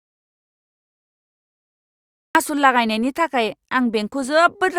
मासुल लागायनायनि थाखाय आं बेंकखौ जोबोद